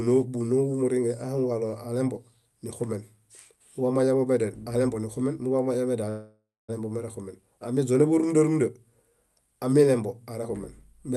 kóbunoo niġuringen ahaŋu ġalo alem búnooḃo nixumen. muḃamoañamedial alembo nikumen, muḃamo añaḃomedial alembo mirexumen. Amiźonembo rumunda rumunda, amilembo aerexumen.